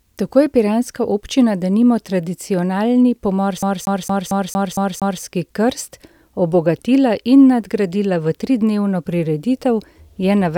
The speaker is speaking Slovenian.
Tako je piranska občina denimo tradicionalni pomorski krst obogatila in nadgradila v tridnevno prireditev, je